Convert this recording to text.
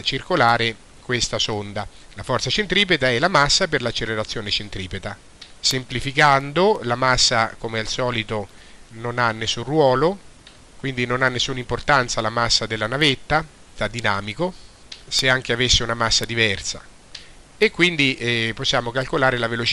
circolare questa sonda. La forza centripeta è la massa per l'accelerazione centripeta. Semplificando, la massa come al solito non ha nessun ruolo, quindi non ha nessuna importanza la massa della navetta, vista dinamico, se anche avesse una massa diversa. E quindi eh, possiamo calcolare la